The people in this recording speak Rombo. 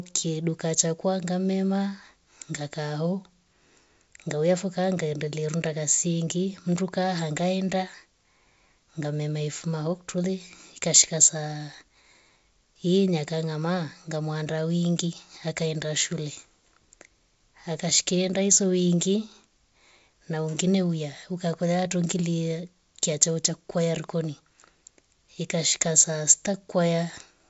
hokiye duka cha kwangamema ngaka hoo nduwa foo kangaenda riulunda ngaasingi mnduka hangaenda ngamemaifuma hoktoule iksahika inya kangama ngamuanda wingi akaenda shule akashaenda izo wingi na wengine uya ukakoyaute ngili kiakchakwa kwaya rikoni. ikashika saa sita kwaya